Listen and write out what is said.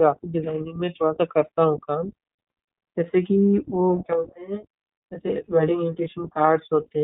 graphic designing में थोड़ा सा करता हूँ काम जैसे कि वो क्या बोलते हैं जैसे वेडिंग इनविटेशन कार्ड्स होते